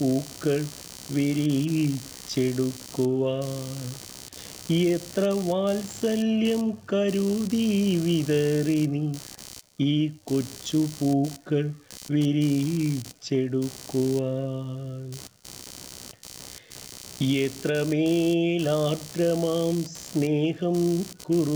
പൂക്കൾ വിരിച്ചെടുക്കുവാൻ എത്ര വാത്സല്യം കരുതി വിതറിനി ഈ കൊച്ചു പൂക്കൾ വിരിച്ചെടുക്കുവാൻ എത്രമേലാർദ്രമാം സ്നേഹം